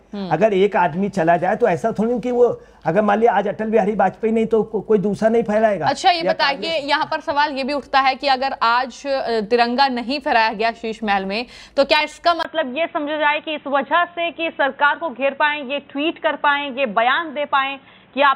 हम्म। अगर एक आदमी चला जाए तो ऐसा थोड़ी कि वो अगर मान लिया आज अटल बिहारी वाजपेयी नहीं तो को, कोई दूसरा नहीं फैलाएगा अच्छा ये बताइए यहाँ पर सवाल ये भी उठता है कि अगर आज तिरंगा नहीं फहराया गया शीश महल में तो क्या इसका मतलब ये समझा जाए कि इस वजह से कि सरकार को घेर पाए ये ट्वीट कर पाए ये बयान दे पाए कि आप